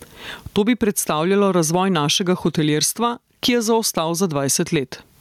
To bi predstavljalo razvoj našega hotelirstva, ki je zaostal za dvajset let.